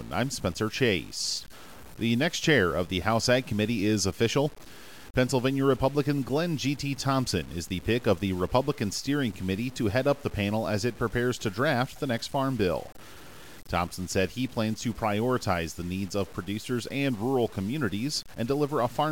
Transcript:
I'm Spencer Chase. The next chair of the House Ag Committee is official. Pennsylvania Republican Glenn G.T. Thompson is the pick of the Republican Steering Committee to head up the panel as it prepares to draft the next farm bill. Thompson said he plans to prioritize the needs of producers and rural communities and deliver a farm